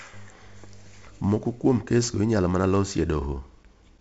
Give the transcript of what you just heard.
Moko kuom kesgo inyalo mana losiye e doho.